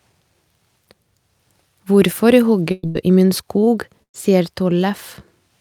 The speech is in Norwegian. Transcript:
"Hvorfor hogger du i min skog?" sier Tollef.